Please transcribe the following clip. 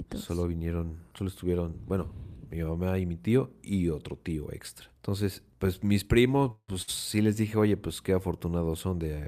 Solo vinieron, solo estuvieron, bueno, mi mamá y mi tío y otro tío extra. Entonces, pues mis primos, pues sí les dije, oye, pues qué afortunados son de